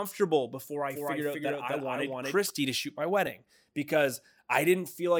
uncomfortable before I figured out that I wanted Christy to shoot my wedding because I didn't feel like